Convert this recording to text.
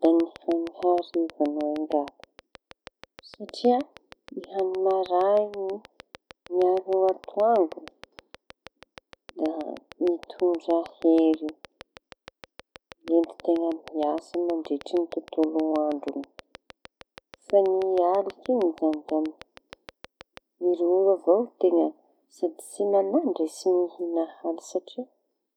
da ny hañi hariva no engako satria ny hañi marai miaro atoandro da mitondra hery amin'ny teña miasa mandritry ny tontolo andro iñy. Fa ny alikiñy zañy da miroro avao teña sady tsy mañahy ndre tsy mihiña.